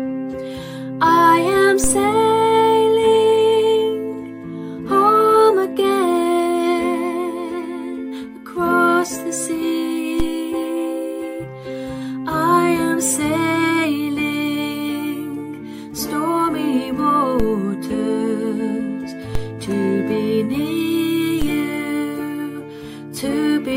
I am sailing.